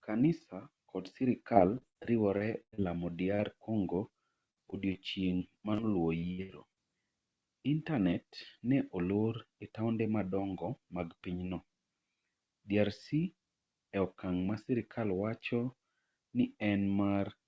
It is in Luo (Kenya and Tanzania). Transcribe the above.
Kanisa kod Sirkal Riwore e Lamo DR Congo Odiechieng ' ma noluwo yiero, Intanet ne olor e taonde madongo mag pinyno. DRC e okang' ma sirkal wacho ni en mar